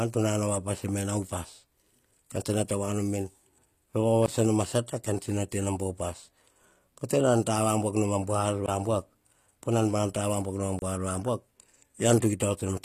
vapaese me na upas. Kean tsa nat voa nomveni, nata voa nom i kan tsino vavoasa nom sata, kan tsino tenom pa upas. O taim nana ta nom a buar va buak, panan ta nom abuar va buak. Ean to kita onoto nom